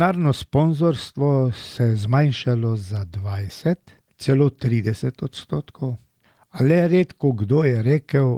Denarno sponzorstvo se je zmanjšalo za dvajset, celo trideset odstotkov, a le redko kdo je rekel,